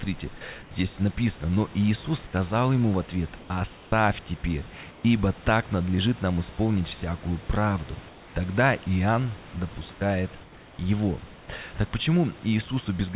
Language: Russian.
смотрите, здесь написано, «Но Иисус сказал ему в ответ, «Оставь теперь, ибо так надлежит нам исполнить всякую правду». Тогда Иоанн допускает его. Так почему Иисусу,